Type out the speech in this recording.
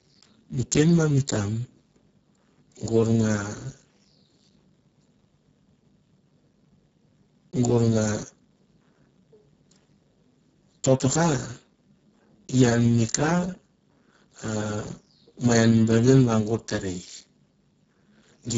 Mi ken ma mi tam gor nga, gor nga totoka ian mi ka ma ian mi vevin va gor ta rei.